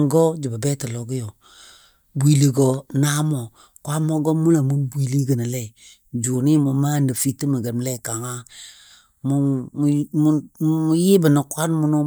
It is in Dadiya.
nəngɔ jəbɔ betilɔgiyo, bwiligɔ na mʊn Kwaamaggɔ mʊla mʊn bwiligɔle jʊnɨ mʊ maa nəfitəmo gəmele kanga mʊ yɨbɔ nə kwan mʊnɔ